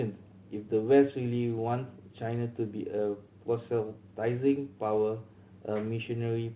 if the West really wants China to be a proselytising power a missionary